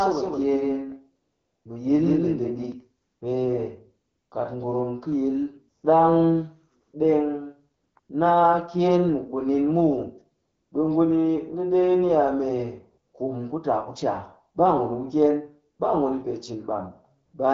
sokɨkyeen mu yil nde ni ɗi. Pee kat ngurum kɨ yil, ɗang ɗeng naa kyeen mu kunin muw, ɓe nguni ni ɗee ni a mee kum ku taa ku caa. Baa nguni ku kyeen. Baa nguni pee cin ɓam. Baa